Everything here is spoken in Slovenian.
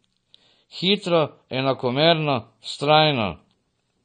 Hitro, enakomerno, vztrajno.